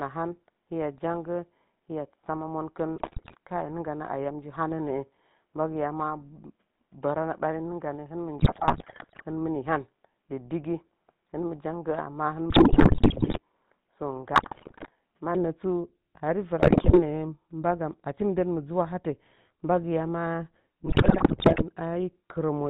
nahan hɨya jange hɨya tsama monkin kai ningganə ayam nji hanənə'ə mbagɨya ma barana ɓarin nɨnggand fa hɨnmɨ nihyan dɨ digi hɨn mɨjange amma hin mɨ nɨhyan dɨ digi so ngga mainotsu hari varagin nə mbaga achi mɨndənmi dzu a hato mbagɨya ma ndɨradɨcɨn a kɨramogi